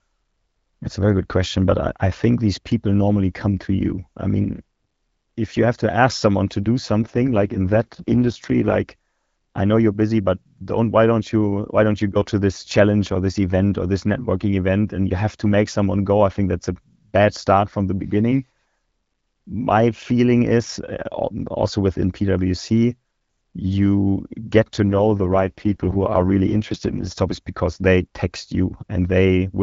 That's a very good question, but I, I think these people normally come to you. I mean, if you have to ask someone to do something like in that industry, like I know you're busy, but don't why don't you why don't you go to this challenge or this event or this hmm. networking event and you have to make someone go? I think that's a bad start from the beginning. My feeling is uh, also within PwC, you get to know the right people who are really interested in these topics because they text you and they will